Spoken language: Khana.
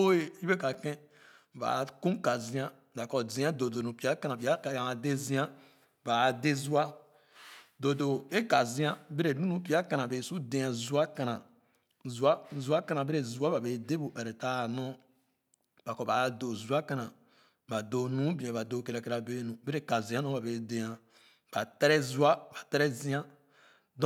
kpoe yebe ka ba aa kum ka zia ba kɔ zia doo doo nu pya kana pya kana a dé zia ba aa dé zua doo doo e ka zia bere lu nor pya kana bee zu dé zua kana zua zua kana bere zua ba bee dé bu ere taa e nor ba kɔ ba doo zua kana ba doo luu bere ba doo kera kerabee nor bere ka zia nor be bee de ah ba tere zua ba tere zia